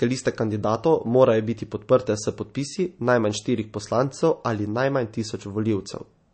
liste kandidatov morajo biti podprte s podpisi najmanj štirih poslancev ali najmanj tisoč volivcev.